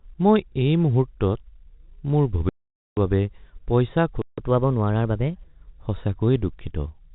মই এই মুহূৰ্তত মোৰ ভৱিষ্যতৰ বাবে পইচা খটুৱাব নোৱাৰাৰ বাবে সঁচাকৈয়ে দুঃখিত।